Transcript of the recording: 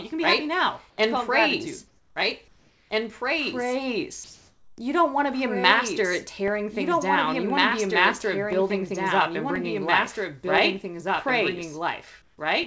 you can be happy now. It's called gratitude, right? And praise. Praise. You don't want to be a master at tearing things down. You want to be a master at building things up and bringing life, right? Praise.